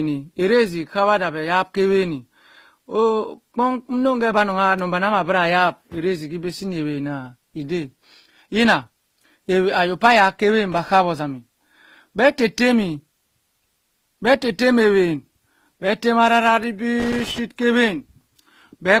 eh erazi ochawadad beh yab eweneh oh kpon nongo beh boh anong amah gaw arezi ibèh iki main ah eden yina ayo ka yawh kawen aka wo zam eh beh teh teh mi beh teh teh ewen beh termah arara bi bi shit kawen beh